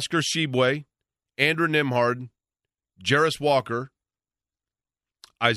Oscar Tshiebwe, Andrew Nembhard, Jarace Walker,